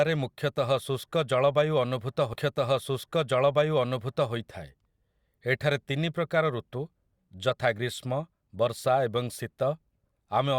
ମୁଖ୍ୟତଃ ଶୁଷ୍କ ଜଳବାୟୁ ଅନୁଭୂତ ହୋଇଥାଏ । ଏଠାରେ ତିନି ପ୍ରକାର ଋତୁ ଯଥା, ଗ୍ରୀଷ୍ମ ବର୍ଷା ଏବଂ ଶୀତ, ଆମେ